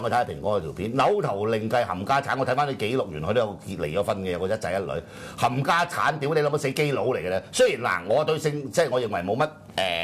睇蘋果嗰條片，扭頭另計冚家產。我睇翻啲記錄員，佢都有結離咗婚嘅，個一仔一女冚家產，屌你諗乜死基佬嚟嘅咧？雖然嗱，我對性即係我認為冇乜